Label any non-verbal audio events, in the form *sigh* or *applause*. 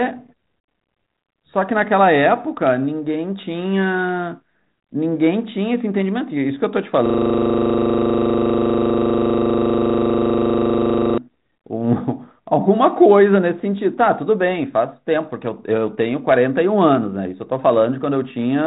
é, Só que naquela época ninguém tinha ninguém tinha esse entendimento. E isso que eu tô te falando, Um, *laughs* alguma coisa nesse sentido. Tá, tudo bem, faz tempo, porque eu, eu tenho 41 anos, né? Isso eu tô falando de quando eu tinha